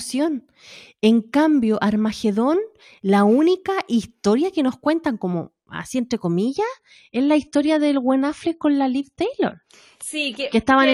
emoción. En cambio, Armagedón, la única historia que nos cuentan como así entre comillas, es la historia del buen con la Liv Taylor que, estaban